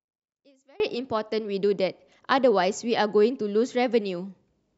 it's very important we do that otherwise we are going to lose revenue